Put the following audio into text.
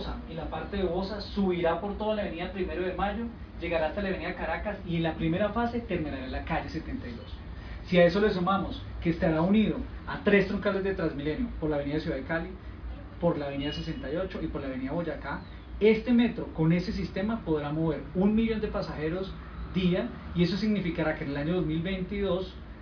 en la parte de Bosa, subirá por toda la avenida Primero de Mayo, llegará hasta la avenida Caracas y en la primera fase terminará en la calle 72. Si a eso le sumamos que estará unido a tres troncales de Transmilenio por la avenida Ciudad de Cali, por la avenida 68 y por la avenida Boyacá, este metro con ese sistema podrá mover un millón de pasajeros día y eso significará que en el año 2022